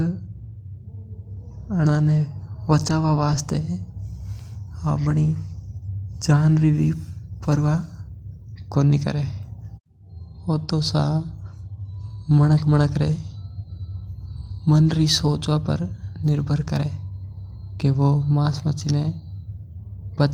बना ने वचावा हरु और जब तो भी परवाह कोनी करे। आ तो सा मंका रो सोच पर निर्भर करे घणा मंका आना ने खवणो सही समझे